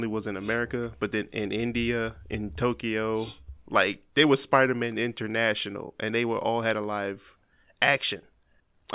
was in America but then in India, in Tokyo, like they were Spider Man International and they were all had a live action.